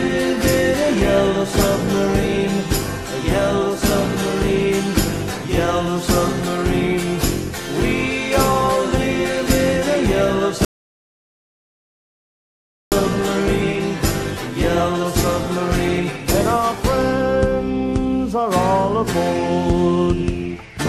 telephone.